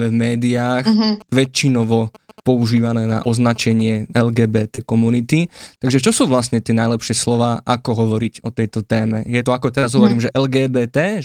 v médiách uh-huh. väčšinovo používané na označenie LGBT komunity. Takže čo sú vlastne tie najlepšie slova, ako hovoriť o tejto téme? Je to ako teraz no. hovorím, no. že LGBT,